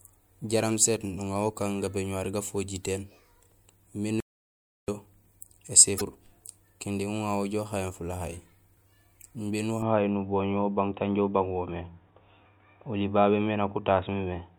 jaraam sét nuŋa wo ukaan gabéñuwar gufojitéén miin do éséfuno népuur kinding uŋa wo ujoow uhayéén fulahay imbi nuhahay nubooñ wo ubang taan inja ubang wo mé oli babé mé nak utaas mémé.